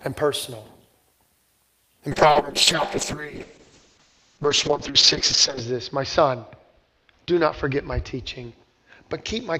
and personal. In Proverbs chapter 3, verse 1 through 6, it says this My son, do not forget my teaching, but keep my